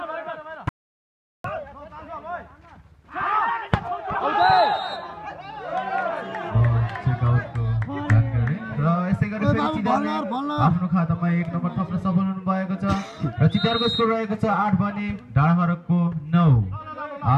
आफ्नो खातामा एक नम्बर थप्न सफल हुनुभएको छ र चितहरूको स्कोर रहेको छ आठ भने डाँडाहरूको नौ